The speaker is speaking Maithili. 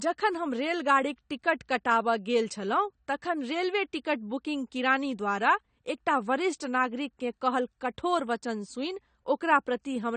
जखन हम रेलगाड़ीक टिकट कटाबय गेल छलहुँ तखन रेलवे टिकट बुकिंग किरानी द्वारा एकटा वरिष्ठ नागरिककेँ कहल कठोर वचन सुनि ओकरा प्रति हमरा